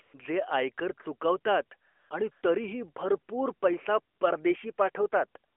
जे आयकर चुकवतात आणि तरीही भरपूर पैसा परदेशी पाठवतात.